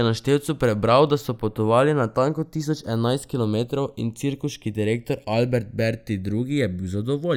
na števcu prebral, da so potovali natanko tisoč enajst kilometrov, in cirkuški direktor Albert Berti Drugi je bil zadovoljen.